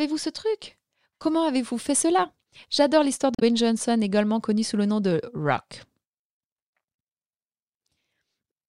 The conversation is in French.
ce truc Comment avez-vous fait cela J'adore l'histoire de Dwayne Johnson, également connu sous le nom de Rock.